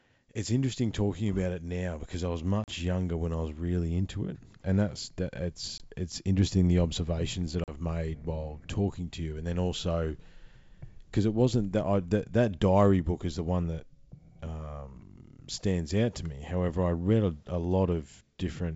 it's interesting talking about it now because I was much younger when I was really into it, and that's that, it's it's interesting the observations that I've made while talking to you, and then also because it wasn't that I that, that diary book is the one that um, stands out to me. However, I read a, a lot of different